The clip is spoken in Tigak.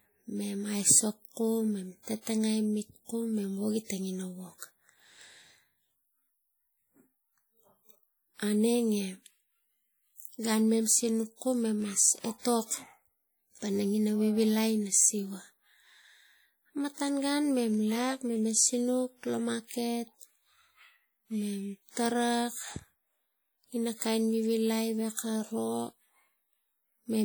Mem aisok kum, tetengai mit kum wogi tang ina wog aneng e gan mem sinuk mem etok pana ina vivilai lo siva. Kama tang gan mem lak sinuk lo maket tarak ina kain vivilai garo, mem